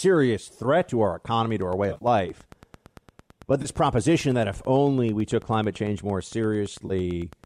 serious threat to our economy, to our way of life. But this proposition that if only we took climate change more seriously,